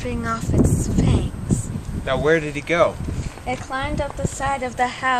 dripping off its fangs. Now, where did he go? It climbed up the side of the house